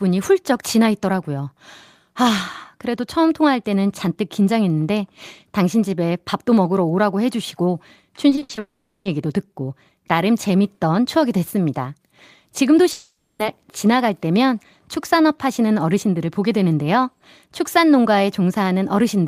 훌쩍 지나 있더라고요. 아, 그래도 처음 통화할 때는 잔뜩 긴장했는데 당신 집에 밥도 먹으러 오라고 해주시고 춘심 씨와 얘기도 듣고 나름 재밌던 추억이 됐습니다. 지금도 지나, 지나갈 때면 축산업 하시는 어르신들을 보게 되는데요. 축산 농가에 종사하는 어르신들.